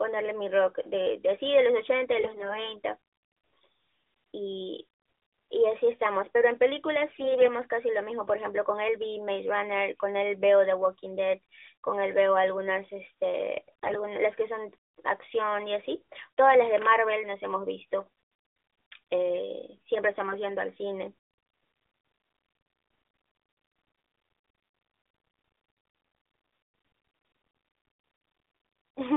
ponerle mi rock de, de así, de los 80 de los 90 y, y así estamos. Pero en películas sí vemos casi lo mismo, por ejemplo, con él vi Maze Runner, con él veo The Walking Dead, con él veo algunas, este, algunas, las que son acción y así. Todas las de Marvel nos hemos visto, eh, siempre estamos yendo al cine.